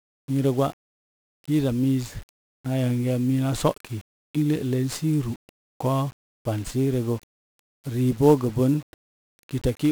miirəgwa’ kiiza miiz na yangi miina so'ki i le’ lensə ru’ kou ɓant sə i rəgə ribo gə bən kitaki